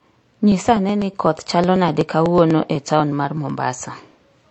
Nyisa ane ni koth chalo nade kawuono e taon mar mombasa